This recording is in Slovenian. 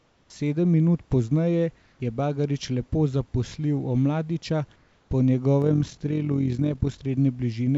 Sedem minut pozneje je Bagarić lepo zaposlil Omladiča, po njegovem strelu iz neposredne bližine